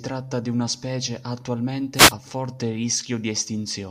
tratta di una specie attualmente a forte rischio di estinzione.